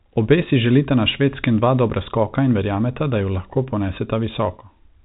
Obe si želita na Švedskem dva dobra skoka in verjameta, da ju lahko poneseta visoko.